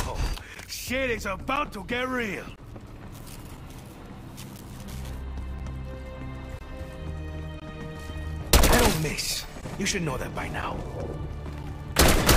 Shit is about to get real. I don't miss. You should know that by now.